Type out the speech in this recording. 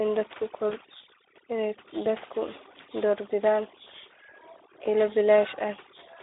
in dadku doorbidaan ilo bilaash ah